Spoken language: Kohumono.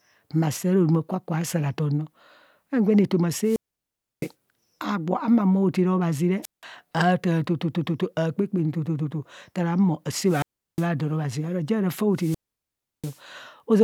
ma sẹẹ ara horumagwo akubha sara ton nọọ, gwen gwen etoma sạạ aguo ahumuhumo hothara obhazi re aataa tututu aakpa kpan tututu ntara humo asaa bha do obhaziọ, aro jung arafa